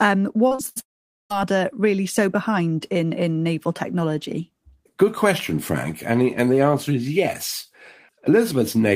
um, was the armada really so behind in, in naval technology good question frank and and the answer is yes elizabeth's